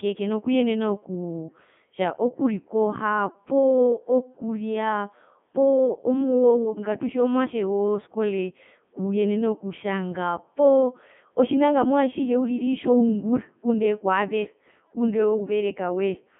eke kena kuyenena okuu okurikoha poo okuria poo ngatutje omwatje woskole kuyenena okutjanga poo tjina kangamwa atjihe uriri tjoungura ngundee kwavera ngundee ouvere kaweya